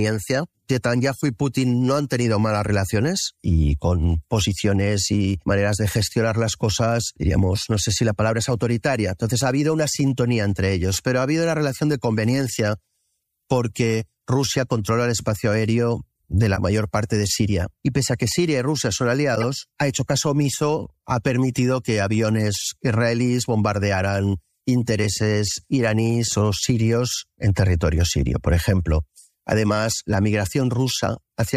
conveniencia Netanyahu y Putin no han tenido malas relaciones y con posiciones y maneras de gestionar las cosas, diríamos, no sé si la palabra es autoritaria. Entonces ha habido una sintonía entre ellos, pero ha habido una relación de conveniencia porque Rusia controla el espacio aéreo de la mayor parte de Siria. Y pese a que Siria y Rusia son aliados, ha hecho caso omiso, ha permitido que aviones israelíes bombardearan intereses iraníes o sirios en territorio sirio, por ejemplo. Además, la migración rusa hacia